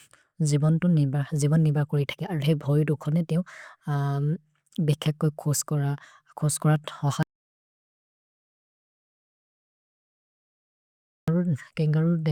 जिबन् तु निब, जिबन् निब कोरि थकि। अर्धे भै दुखने तेओ। भिख्यत् कोइ खोस् कोर, खोस् कोर थहये